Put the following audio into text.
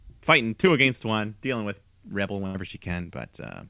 fighting two against one, dealing with Rebel whenever she can. But uh,